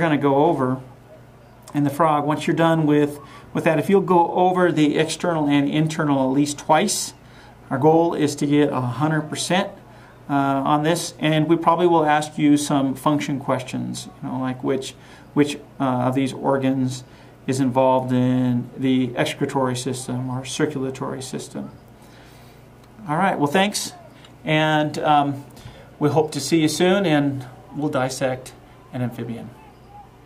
going to go over in the frog. Once you're done with, with that, if you'll go over the external and internal at least twice, our goal is to get 100% uh, on this, and we probably will ask you some function questions, you know, like which, which uh, of these organs is involved in the excretory system or circulatory system. All right, well, thanks, and um, we hope to see you soon, and we'll dissect an amphibian.